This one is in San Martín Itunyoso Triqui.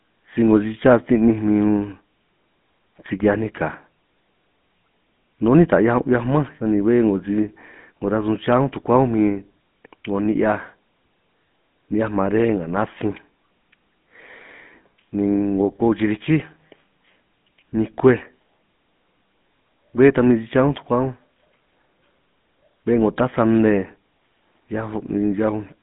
si 'ngo si cha si sti'ninj min un si ki'hiaj nikaj, nun ni'inj ta 'hiaj un 'hiaj manj sani bé 'ngo si 'ngo rasun cha unj tukua unj, min 'ngo ni'hiaj ni'hiaj mare nga natsin ni 'ngo ko'o chirikíj, ni kwej bé ta min si cha unj tukua unj bé 'ngo tasa nne hiaj chaj